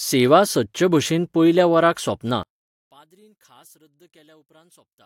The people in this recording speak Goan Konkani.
सेवा सदचे भशेन पयल्या वराक सोंपना, पाद्रीन खास रद्द केल्या उपरांत सोंपता.